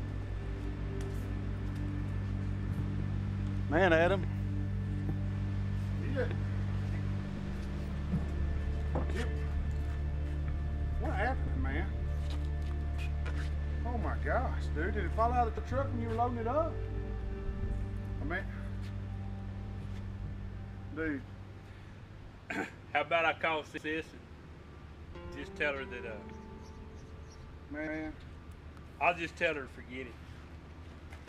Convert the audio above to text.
Man, Adam. What happened, man? Oh my gosh, dude. Did it fall out of the truck when you were loading it up? I mean, dude. How about I call sis and just tell her that, uh, man. I'll just tell her to forget it.